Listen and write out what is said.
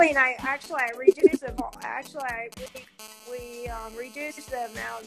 and I actually I reduced the actually I, we we um, reduced the amount